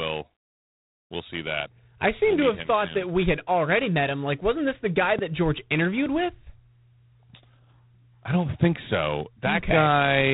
we'll we'll see that. I seem we'll to have thought soon. that we had already met him. Like, wasn't this the guy that George interviewed with? I don't think so. That okay. guy